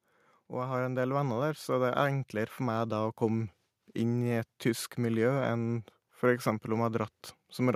Og jeg har en del venner der, så det er enklere for meg da å komme inn i et tysk miljø enn for eksempel om jeg hadde dratt som